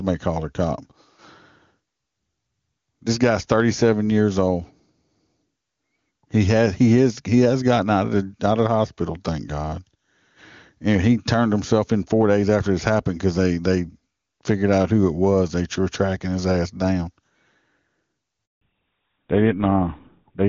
somebody called a cop. This guy's 37 years old. He has he is he has gotten out of the, out of the hospital, thank God. And he turned himself in four days after this happened because they they figured out who it was. They were tracking his ass down. They didn't uh they